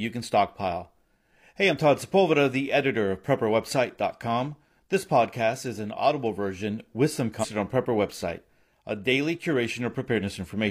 You Can Stockpile. Hey, I'm Todd Sepulveda, the editor of PrepperWebsite.com. This podcast is an audible version with some posted on Prepper Website, a daily curation of preparedness information.